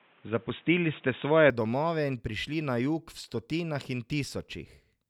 Zapustili ste svoje domove in prišli na jug v stotinah in tisočih ...